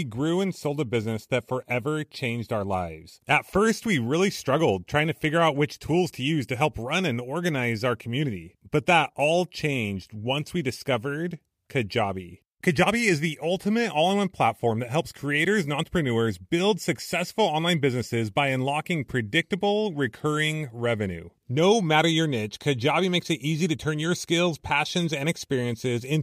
grew and sold a business that forever changed our lives. At first, we really struggled trying to figure out which tools to use to help run and organize our community. But that all changed once we discovered Kajabi. Kajabi is the ultimate all in one platform that helps creators and entrepreneurs build successful online businesses by unlocking predictable, recurring revenue. No matter your niche, Kajabi makes it easy to turn your skills, passions, and experiences into